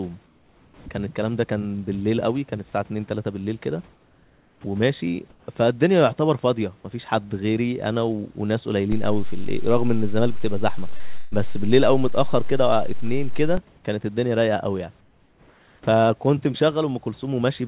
كان الكلام ده كان بالليل قوي كان الساعه 2 3 بالليل كده وماشي فالدنيا يعتبر فاضيه مفيش حد غيري انا و... وناس قليلين قوي في الليل رغم ان الزمالك بتبقى زحمه بس بالليل قوي متاخر كده آه، اتنين كده كانت الدنيا رايقه قوي يعني فكنت مشغل ام كلثوم وماشي